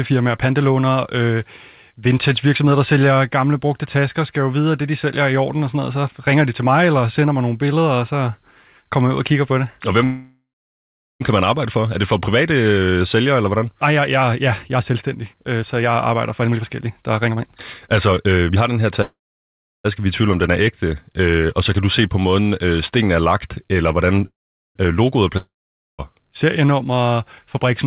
pantefirmaer, pantelånere, øh, vintage virksomheder, der sælger gamle brugte tasker, skal jo vide, at det, de sælger er i orden og sådan noget. Så ringer de til mig, eller sender mig nogle billeder, og så kommer jeg ud og kigger på det. Og hvem kan man arbejde for? Er det for private øh, sælgere, eller hvordan? Nej, ja, ja, ja, jeg er selvstændig. Øh, så jeg arbejder for alle mulige forskellige, der ringer mig ind. Altså, øh, vi har den her taske, vi er tvivl om, den er ægte. Øh, og så kan du se på måden, øh, stenen er lagt, eller hvordan øh, logoet er Serienummer,